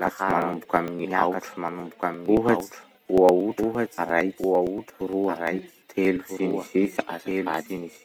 filahara miakatsy manomboky amy gny aotra. Ohatsy: oaotra, raiky, roa, telo, sy ny sisa azafady.